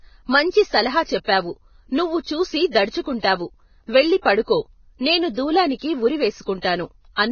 ! మంచి సలహ చెప్పావు ! నువ్వు చూసి దడుచుకుంటావు, వెళ్ళి పడుకో. నేను దూలానికి ఉరి వేసుకుంటాను !